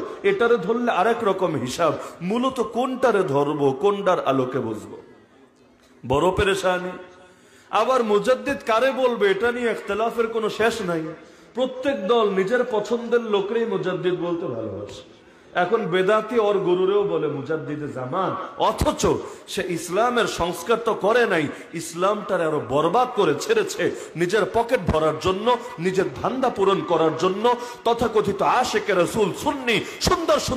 এটারে ধরলে আরেক রকম হিসাব হিসাব মূলত কোনটারে ধরবো কোনটার আলোকে বুঝবো বড় পেরেশানি আবার মুজাদ্দিদ কারে বলবে এটা নিয়ে একতলাফের কোনো শেষ নাই প্রত্যেক দল নিজের পছন্দের লোকেরই মুজাদ্দিদ বলতে ভালোবাসে এখন বেদাতি ওর গরুরেও বলে মুজাদ্দিদে জামান অথচ সে ইসলামের সংস্কার তো করে নাই ইসলামটারে আরো বরবাদ করে ছেড়েছে নিজের পকেট ভরার জন্য নিজের ধান্দা পূরণ করার জন্য তথাকথিত আশেকে রসুল সুন্নি সুন্দর